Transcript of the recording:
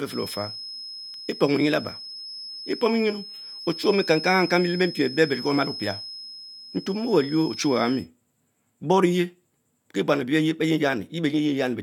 fen fen leafah, lepom myna Laba, epom nyiny ochuwe omi kan kan kan le beupie ebe gong amale opia ntumobeluu ochuwe Owami borien kie buan Ebaye bey penyan pth eyen yani